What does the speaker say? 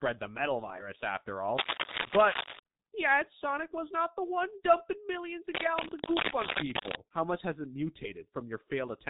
spread the metal virus, after all. But yeah, Sonic was not the one dumping millions of gallons of goop on people. How much has it mutated from your failed attempts